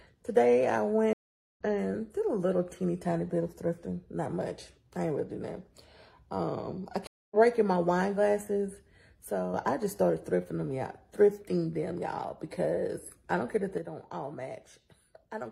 Today I went and did a little teeny tiny bit of thrifting. Not much. I ain't really doing that. Um, I keep breaking my wine glasses. So I just started thrifting them, y'all. Thrifting them, y'all, because I don't care that they don't all match. I don't